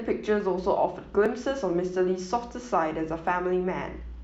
pictures also offered glimpses of Mister Lee's softer side as a family man